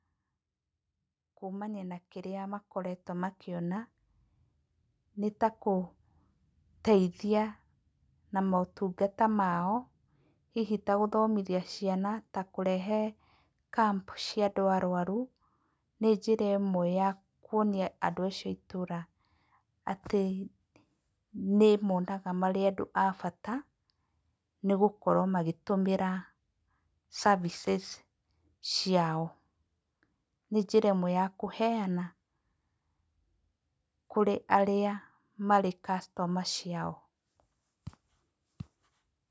kuumana na kĩrĩa makoretwo makĩona, nĩ takũgũteithia na motungata mao, hihi tagũthomithia ciana, ta kũrehe camp cia andũ arwaru, nĩ njĩra ĩmwe ya kuonia andũ acio a itũũra atĩ, nĩ ĩmoonaga marĩ andũ a bata, nĩgũkorwo magĩtũmĩra services ciao. Nĩ njĩra ĩmwe ya kũheyana kũrĩ arĩa marĩ customer ciao.